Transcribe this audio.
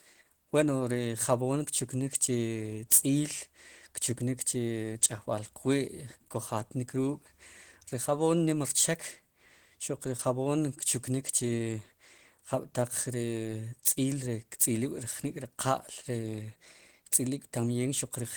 Wen ri jaboom kchuknik chi tz'iil kchuknik chi ch'ajb'al qwi' kujatnik ruuk' ri jab'oon nim rchek xuq ri jab'oom kchunik chi ri jab'taq ri tz'iil ri ktz'ilib' jnik ri qa'l ktz'ilib'tambien jnik